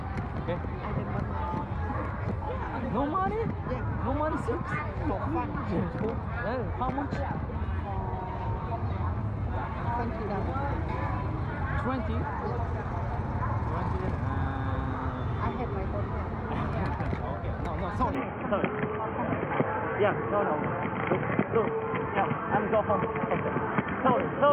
Okay. No money? Yeah. No money six? No. Yeah. É, How much? Twenty dollars. Twenty? Twenty. Yeah, no, no. No, no I'm go home. Okay. Sorry, sorry,